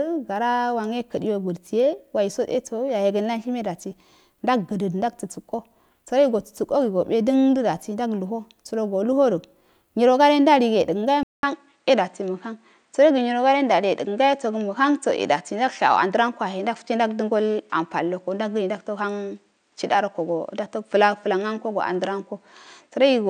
biya wange yahe gan ulanshine dabi dag daga ndag sa sago sarogi go sasago gi bedan do dasi ndaglu ho sərogi golunhoda gayogi muhang e dasi muham sərogi nyirogade ndalig yadagan gayiso muhamgso e dasi ndgshaa an dranko wahe dag flehe ndəngol ampalo ko ndag cili ndag to hang ndagto flaan auko go andran anko sərogi